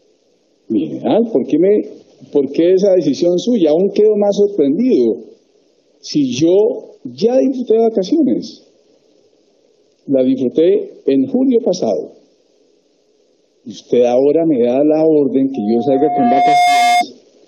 ¿por qué, me, ¿por esa decisión suya? Aún quedo más sorprendido. Si yo ya disfruté de vacaciones, la disfruté en junio pasado. Y usted ahora me da la orden que yo salga con vacaciones,